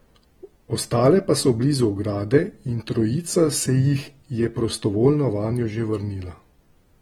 Ostale pa so blizu ograde in trojica se jih je prostovoljno vanjo že vrnila.